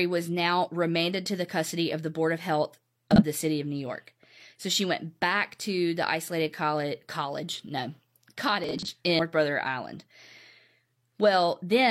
was now remanded to the custody of the Board of Health of the City of New York. So she went back to the isolated college, college no, cottage in North Brother Island. Well, then